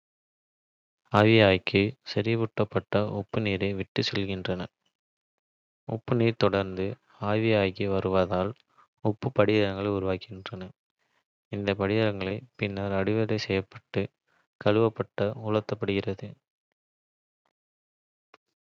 நீரை ஆவியாக்கி, செறிவூட்டப்பட்ட உப்புநீரை விட்டுச் செல்கின்றன. உப்புநீர் தொடர்ந்து ஆவியாகி வருவதால், உப்பு படிகங்கள் உருவாகின்றன. இந்த படிகங்கள் பின்னர் அறுவடை செய்யப்பட்டு, கழுவப்பட்டு உலர்த்தப்படுகின்றன.